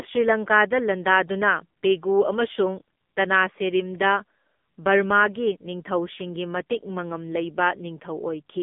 ꯁ꯭ꯔꯤꯂꯪꯀꯥꯗ ꯂꯥꯟꯗꯥꯗꯨꯅ ꯄꯦꯒꯨ ꯑꯃꯁꯨꯡ ꯇꯥꯅꯥꯁꯦꯔꯤꯝꯗ ꯕꯔꯃꯥꯒꯤ ꯅꯤꯡꯊꯧꯁꯤꯡꯒꯤ ꯃꯇꯤꯛ ꯃꯉꯝ ꯂꯩꯕ ꯅꯤꯡꯊꯧ ꯑꯣꯏꯈꯤ꯫